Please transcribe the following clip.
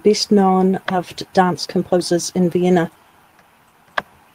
best-known loved dance composers in Vienna.